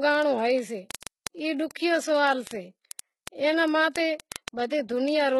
گانڑو ای سے، ای ڈوکھیو گانڑو سے زے ماں بدہی دنیا